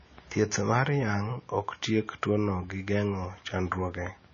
thieth mar yang' oktiek tuwono gi geng'o chandruoge